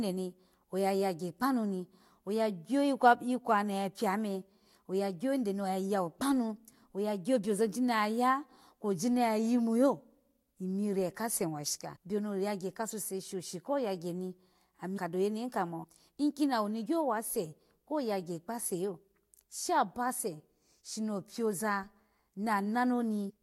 ni oya gya kpanu ni, oya gyo ikwo no ya piani oya gyo nide no yayga kanu oya gyo biojoji noya ya kwojina yimu lo, imira ka se nwushika, byu no yagya ka suse shoshi ko yagya ni, iyayi kado yene hin mo tiy kini awoni gyo wa se ko yagyo kpase lo shabase shino ploza na na noni